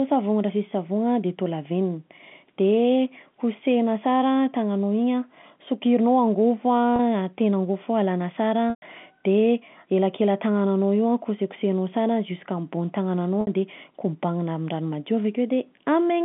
savogn raha sisy savogna de atao lavenona; de kosehina sara tananao iny; sokirinao angofo an, tain'angofo io alana sara de elakelan-tanananao io an kosekosehanoa tsara an, jusk'am'bohon-tananao de kobaninao avekeo de hamaininana